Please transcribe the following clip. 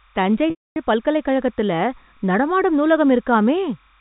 தஞ்சை தமிழ் பல்கலைக் கழகத்துல நடமாடும் நூலகம் இருக்காமே...